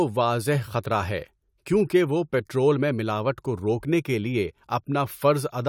کو واضح خطرہ ہے کیونکہ وہ پیٹرول میں ملاوٹ کو روکنے کے لیے اپنا فرض ادا